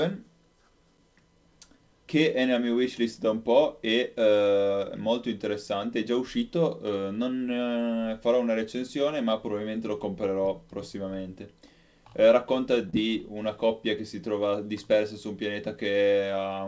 che è nella mia wishlist da un po' e uh, molto interessante, è già uscito, uh, non uh, farò una recensione ma probabilmente lo comprerò prossimamente. racconta di una coppia che si trova dispersa su un pianeta che ha